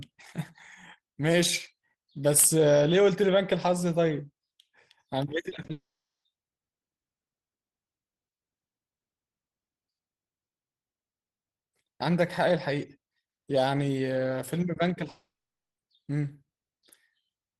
ماشي بس آه، ليه قلت لي بنك الحظ طيب عن بقية الافلام عندك حق الحقيقة يعني آه، فيلم بنك مم.